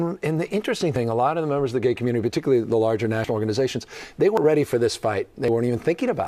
And, and the interesting thing, a lot of the members of the gay community, particularly the larger national organizations, they weren't ready for this fight, they weren't even thinking about